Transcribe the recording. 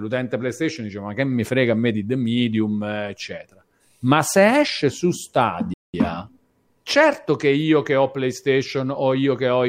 l'utente PlayStation dice ma che mi frega a me di The Medium, eccetera. Ma se esce su Stadia, certo che io che ho PlayStation o io che ho